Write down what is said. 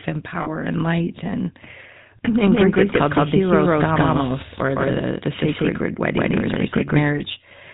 and power and light and in Greek it's called the Hieros gamos or the the sacred wedding or sacred marriage.